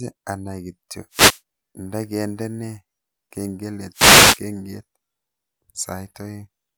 anai kityo ndegendene kengeletab kenget sait aeng